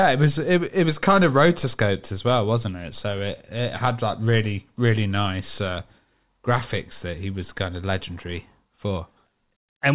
it was it, it was kind of rotoscoped as well, wasn't it? So it, it had like really really nice uh, graphics that he was kind of legendary for. And